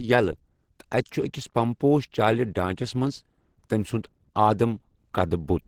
یلہٕ تہٕ اتہِ چھُ اكِس پمپوش چالہِ ڈانچس منز تمہِ سُند آدم قدٕ بُت۔